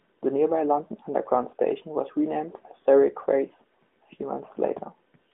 The nearby London Underground station was renamed as Surrey Quays a few months later.